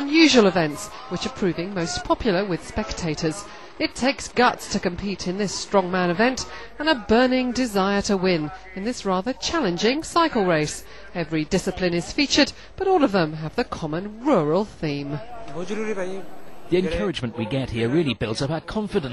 unusual events which are proving most popular with spectators. It takes guts to compete in this strongman event and a burning desire to win in this rather challenging cycle race. Every discipline is featured, but all of them have the common rural theme. The encouragement we get here really builds up our confidence